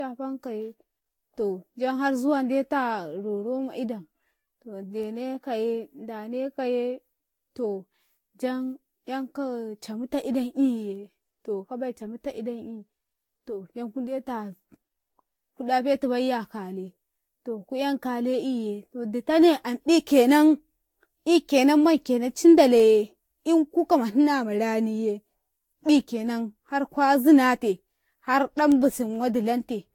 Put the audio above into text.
cafantakaye to jan har zuwan ndetu roro ma idan to ndenekaye, ndene kaye to jan 'yanka cami ta idan iyee ka bai camita idan iyee to yan ku adetu a ku ɗafetu baiyi a kale to ku 'yan kale iyee to ditane amƃi kenan kenam man cindalaye in kuka ma hinna ma raniye ƃikenan harkwa zinate har ɗan busum wadi lante.